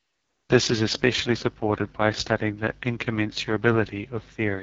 This is especially supported by studying the incommensurability of theories.